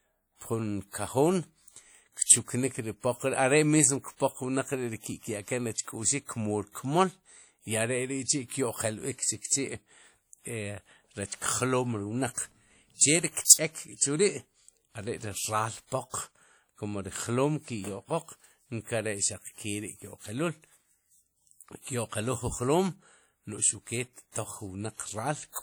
pjun kajoon kchuknik ri poq ri'are mis ri poq wnaq ri' ri ke kya'ken rech kk'u'rix rech kmool i are'ri'chi' kyo'qelb'ik chik chi' e rech kjloom ri wnaq che ri kch'ak chu ri' are'ri raal poq kum ri jloom ke yo'qok nkere'xaq keri'tyo'qelul kyoqelul jun jloom no'j xuq ke xtoj wnaq raal xuqke